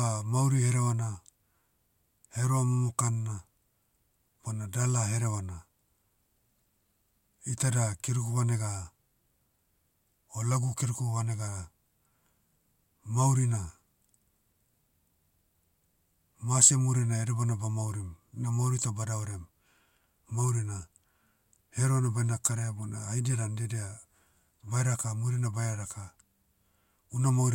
mauri herevana, hereva momokan na, bona dala herevana. Iteda kerugu vanega, o lagu keruku vanegana, maurina, mase murinai edebana ba maurim, na mourita badavariam, maurina, herevana baina karaia bona haidia dan diedia, vaira ka murina bae raka, una mauri